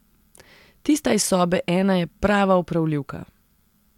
Tista iz sobe ena je prava opravljivka.